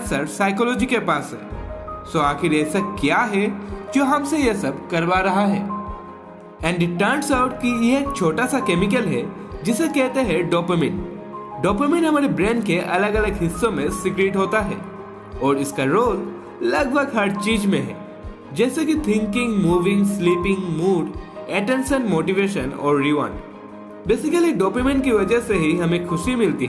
answer psychology के पास है सो आखिर ऐसा क्या है जो हमसे यह सब करवा रहा है एंड इट टर्न्स आउट कि यह एक छोटा सा केमिकल है जिसे कहते हैं डोपामिन डोपामिन हमारे ब्रेन के अलग अलग हिस्सों में सिक्रेट होता है और इसका रोल लगभग हर चीज में है जैसे कि thinking moving sleeping mood attention motivation और रिवान बेसिकली डोपामिन की वजह से ही हमें खुशी मिलती